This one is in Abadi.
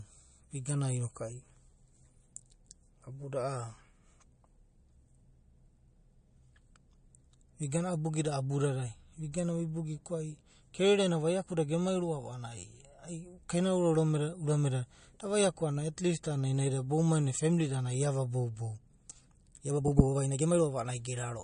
vigana inoku ai abuda a’a vigana a’a boogi da abudada vigana vi boogi ko ai kerere na a’anana ai vai ‘aku da gemai roa’va. kaina ororo da urame dada eda vai’aku a’anana ai at least naida femli da a’ananai ai iava gou gou iava boubou vavaina gemai roa’va a’ananai geraro’a’va